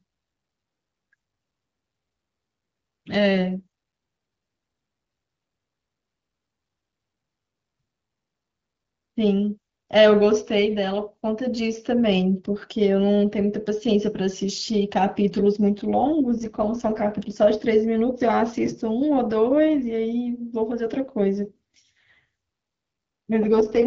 é, sim. É, eu gostei dela por conta disso também, porque eu não tenho muita paciência para assistir capítulos muito longos, e como são capítulos só de três minutos, eu assisto um ou dois e aí vou fazer outra coisa. Mas gostei